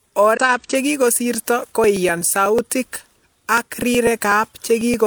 ap chegigosiirto koiyaan sautik ak riirek ap chekokomeeto.